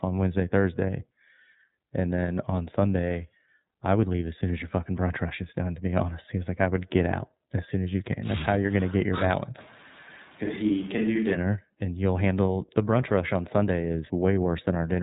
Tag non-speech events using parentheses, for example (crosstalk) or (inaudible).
on Wednesday, Thursday. And then on Sunday, I would leave as soon as your fucking brunch rush is done, to be honest. He was like, I would get out as soon as you can. That's how you're going to get your balance. Because (laughs) he can do dinner and you'll handle the brunch rush on Sunday is way worse than our dinner